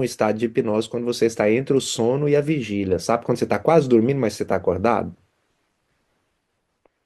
estado de hipnose quando você está entre o sono e a vigília. Sabe quando você está quase dormindo, mas você está acordado?